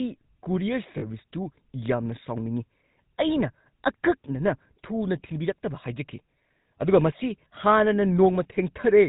Courier ꯁꯔꯕꯤꯁꯇꯨ ꯌꯥꯝꯅ ꯁꯥꯎꯅꯤꯡꯉꯤ꯫ ꯑꯩꯅ ꯑꯀꯛꯅꯅ ꯊꯨꯅ ꯊꯤꯟꯕꯤꯔꯛꯅꯕ ꯍꯥꯏꯖꯈꯤ, ꯑꯗꯨꯒ ꯃꯁꯤ ꯍꯥꯟꯅꯅ ꯅꯣꯡꯃ ꯊꯦꯡꯊꯔꯦ!